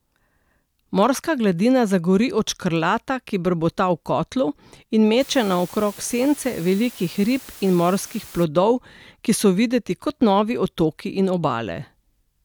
Morska gladina zagori od škrlata, ki brbota v kotlu, in meče naokrog sence velikih rib in morskih plodov, ki so videti kot novi otoki in obale.